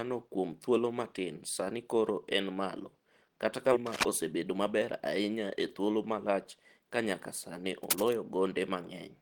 no kuom thuolo matin sani koro en malo-kata Neymar osebedo maber ahinya e thuolo malach ka nyaka sani oloyo gonde mang'eny.